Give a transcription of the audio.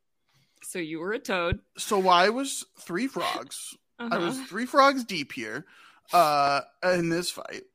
So you were a toad. So I was three frogs. Uh-huh. I was uh-huh. three frogs deep here uh, in this fight.